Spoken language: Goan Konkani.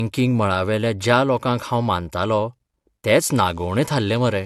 बॅंकिंग मळावेल्या ज्या लोकांक हांव मानतालों तेच नागोवणे थाल्ले मरे.